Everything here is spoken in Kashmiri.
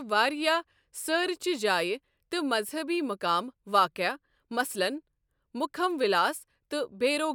واریاہ سٲرٕ چہِ جایہِ تہٕ مذہبی مُقام واقع مثلاً مُکھم وِلاس تہٕ بھیرو